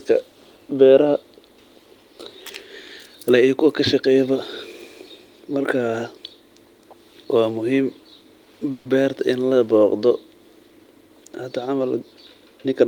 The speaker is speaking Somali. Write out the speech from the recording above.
dadka beraha kashageyo ama leeh. Marka waa muhim berta in la boqdo hata camal ninka